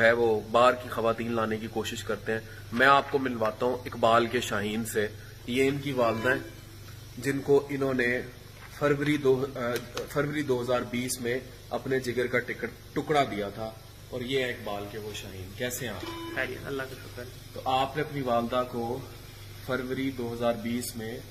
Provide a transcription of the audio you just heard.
है वो बाहर की खातन लाने की कोशिश करते हैं मैं आपको मिलवाता हूँ इकबाल के शाहीन से ये इनकी वालदा जिनको इन्होंने फरवरी दो फरवरी 2020 में अपने जिगर का टिकट टुकड़ा दिया था और ये है इकबाल के वो शाहीन कैसे आप अल्लाह का शुक्र तो आपने अपनी वालदा को फरवरी 2020 में